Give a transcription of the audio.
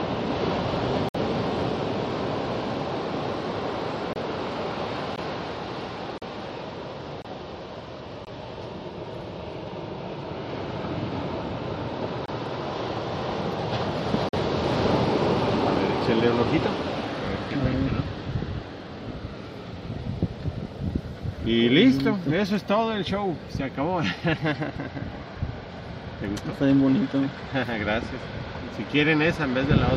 un ojito. Y listo, eso es todo el show, se acabó. ¿Te gustó? Está bien bonito. Gracias. Si quieren esa en vez de la